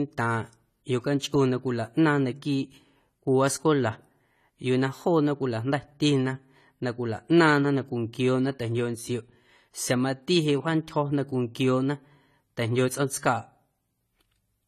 naquiiꞌntaaⁿ yocanchꞌu na cwilaꞌnaaⁿ naquiiꞌ waascwela yuu na joona cwilajnda̱tina na cwilaꞌnaaⁿna na cwinquiooꞌna ta̱jndyooꞌntsioꞌ sa̱a̱ mati jeꞌ wjaantyjo̱ na cwinquiooꞌna ta̱jndyoo tsꞌoomtscaaꞌ.